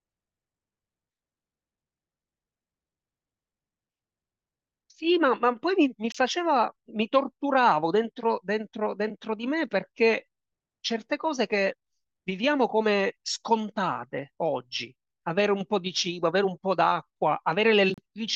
Sì, ma, ma poi mi, mi faceva, mi torturavo dentro, dentro- dentro di me perché certe cose che viviamo come scontate oggi, avere un po' di cibo, avere un po' d'acqua, avere l'elettricità,